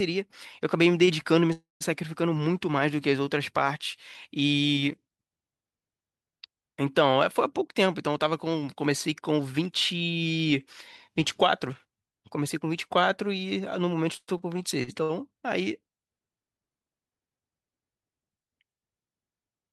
parceria. Eu acabei me dedicando, me sacrificando muito mais do que as outras partes. E. Então, é- foi há pouco tempo. Então, eu tava com. Comecei com vinte, vinte e quatro. Comecei com vinte e quatro e ah, no momento estou com 26. Então, aí,